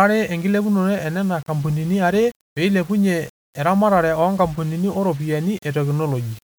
ekilepunoto e nena kampunini are peilepunye eramatare o nkampunini o ropiyiani o teknologi.